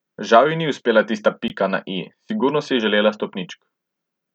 Žal ji ni uspela tista pika na i, sigurno si je želela stopničk.